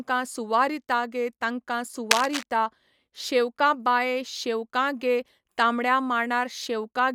तांकां सुवारीता गे तांकांं सुवारीता, शेवकां बाये शेवकां गे तांबड्या मांडार शेवका